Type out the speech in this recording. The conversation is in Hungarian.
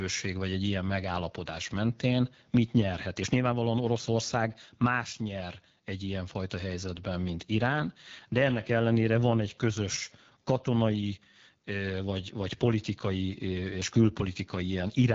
vagy egy ilyen megállapodás mentén mit nyerhet. És nyilvánvalóan Oroszország más nyer egy ilyen fajta helyzetben, mint Irán, de ennek ellenére van egy közös katonai vagy, vagy politikai és külpolitikai ilyen